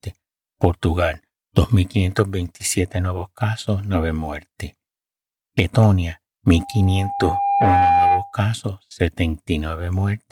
Portugal, 2.527 nuevos casos, 9 muertes. Letonia, 1.501 nuevos casos, 79 muertes.